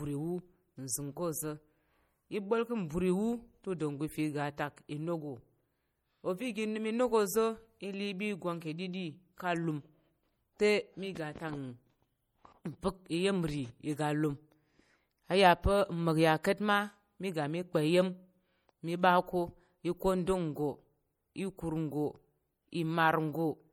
bur iwu nzəng ko oza̱ i gba̱l ka̱ mbur iwu te udanggo i fa ga a te inok wò. Ove ige nəm inok oza̱ i le i ɓi gwang ki ɗiɗi ka alum te mi ga atak mpək iya̱m nri aga lum a yà pa̱ mma̱k ya ka̱t ma mi ga mi kpa iya̱m mi ɓa ko ikondong nggo, ikur nggo, imar nggo